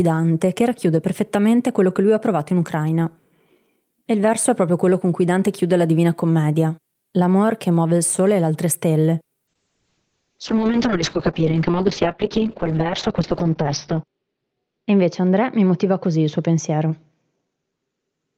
Dante che racchiude perfettamente quello che lui ha provato in Ucraina. E il verso è proprio quello con cui Dante chiude la Divina Commedia, l'amor che muove il sole e le altre stelle. Sul momento non riesco a capire in che modo si applichi quel verso a questo contesto. E invece Andrea mi motiva così il suo pensiero.